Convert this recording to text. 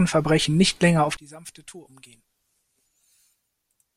Verbrechen nicht länger auf die sanfte Tour umgehen.